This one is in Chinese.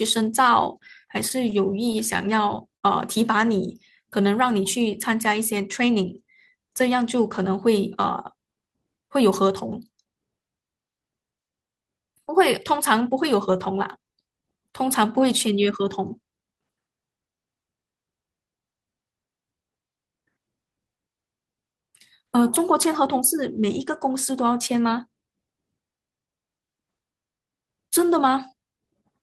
深造，还是有意想要呃提拔你，可能让你去参加一些 training，这样就可能会呃会有合同，不会，通常不会有合同啦，通常不会签约合同。呃，中国签合同是每一个公司都要签吗？真的吗？